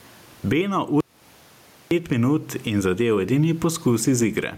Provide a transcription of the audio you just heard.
Beno pet minut in zadel edini poskus iz igre.